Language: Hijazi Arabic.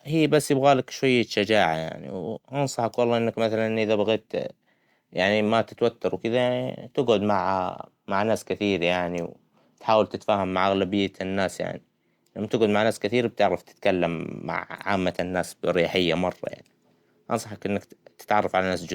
هى بس تبغالك شوية شجاعة يعنى ، وأنصحك والله إنك ما ترن إذا بغيت يعنى ما تتوتر وكدا تقعد مع - مع ناس كثير يعنى ، وتحاول تتفاهم مع أغلبية الناس يعنى ، تقعد ما ناس كثير بتعرف تتكلم مع عامة الناس بأريحية مرة يعنى ، أنصحك إنك تتعرف على ناس